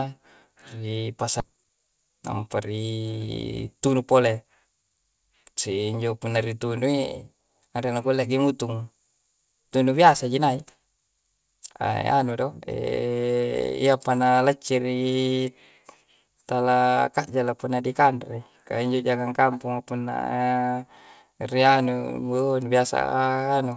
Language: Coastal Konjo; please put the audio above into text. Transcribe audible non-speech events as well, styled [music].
pasale Nampari tunupole, si injo punne ni rutuni arena gulle ki mutung tunnu biasa ji nai. [hesitation] anu do [hesitation] iyapana lacerri [hesitation] talaa kajelle puna dikanre, kaya injo janga kampung punna [hesitation] riyanu biasa [hesitation] anu